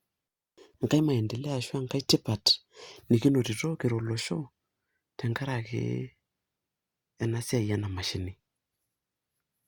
enkae maendeleo ashu enkae tipat nikinotito kira olosho tenkaraki ena siai ena mashini.